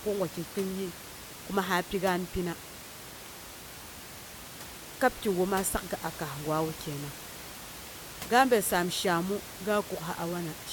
kogwakiki kuma kab kigu ma sakga a kaah gwawu kenang. Ga bəi saam shaamu, ga kuksa a wana,